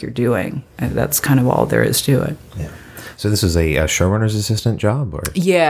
you're doing uh, that's kind of all there is to it yeah so this is a, a showrunner's assistant job, or yeah,